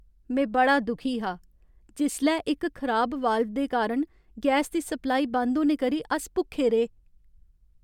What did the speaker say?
में बड़ा दुखी हा जिसलै इक खराब वाल्व दे कारण गैस दी सप्लाई बंद होने करी अस भुक्खे रेह्।